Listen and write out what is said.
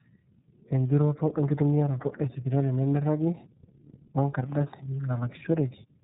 enjurroto enkitumiaroto esipitali nemeiragi wenkardasi nalakishoreki